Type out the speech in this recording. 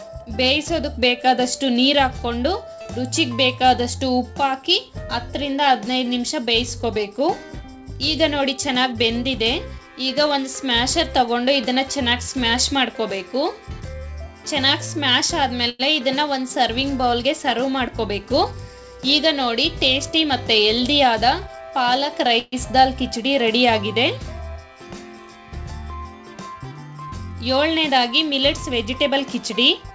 ಬೇಯಿಸೋದಕ್ಕೆ ಬೇಕಾದಷ್ಟು ನೀರು ಹಾಕ್ಕೊಂಡು ರುಚಿಗೆ ಬೇಕಾದಷ್ಟು ಉಪ್ಪು ಹಾಕಿ ಹತ್ತರಿಂದ ಹದಿನೈದು ನಿಮಿಷ ಬೇಯಿಸ್ಕೋಬೇಕು ಈಗ ನೋಡಿ ಚೆನ್ನಾಗಿ ಬೆಂದಿದೆ ಈಗ ಒಂದು ಸ್ಮ್ಯಾಶರ್ ತಗೊಂಡು ಇದನ್ನು ಚೆನ್ನಾಗಿ ಸ್ಮ್ಯಾಶ್ ಮಾಡ್ಕೋಬೇಕು ಚೆನ್ನಾಗಿ ಸ್ಮ್ಯಾಶ್ ಆದಮೇಲೆ ಇದನ್ನು ಒಂದು ಸರ್ವಿಂಗ್ ಬೌಲ್ಗೆ ಸರ್ವ್ ಮಾಡ್ಕೋಬೇಕು ಈಗ ನೋಡಿ ಟೇಸ್ಟಿ ಮತ್ತು ಹೆಲ್ದಿಯಾದ ಪಾಲಕ್ ರೈಸ್ ದಾಲ್ ಕಿಚಡಿ ರೆಡಿಯಾಗಿದೆ ಏಳನೇದಾಗಿ ಮಿಲೆಟ್ಸ್ ವೆಜಿಟೇಬಲ್ ಕಿಚಡಿ